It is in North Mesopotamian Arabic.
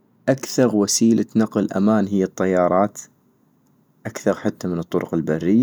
اكثغ وسيلة نقل امان هي الطيارات؟ اكثغ حتى من الطرق البرية